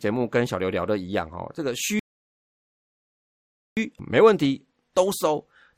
节目跟小刘聊的一样哦，这个虚没问题，都收。